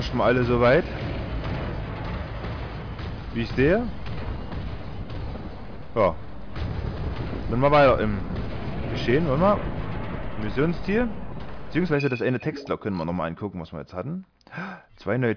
erstmal alle so weit. Wie ich sehe. Ja. Dann mal weiter im Geschehen, wollen wir. Missionsziel. Beziehungsweise das eine Textlog können wir nochmal angucken, was wir jetzt hatten. Zwei neue